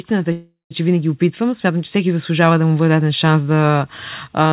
Истината е, че винаги опитвам. Смятам, че всеки заслужава да му бъде даден шанс да, а, да покаже